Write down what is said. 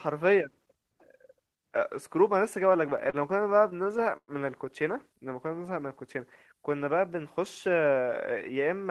وحرفيا آه، سكروب انا لسه جاي لك بقى لما كنا بقى بنزهق من الكوتشينه لما كنا بنزهق من الكوتشينه كنا بقى بنخش آه، يا اما